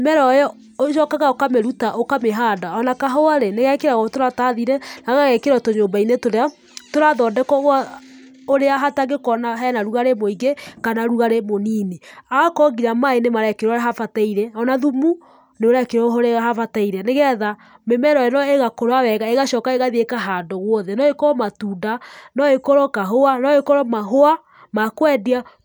mĩmera ĩyo ũcokaga ũkamĩruta ũkamĩhanda. O na kahũa rĩ nĩgekĩragwo tũrathathi-inĩ na gagekĩrwo tũnyũmba-inĩ tũrĩa tũrathondekwo twa ũrĩa hatangĩkorwo hena rugarĩ mũingĩ, kana rugarĩ mũnini. Hagakorwo nginya maaĩ nĩmarekĩrwo ũrĩa habataire, ona thumu nĩ ũrekĩrwo ũrĩa habataire, nĩgetha mĩmera ĩno ĩgakũra wega ĩgacoka ĩgathiĩ ĩkahandwo guothe. No ĩkorwo matunda, no ĩkorwo kahũa, no ĩkorwo mahũa ma kwendia,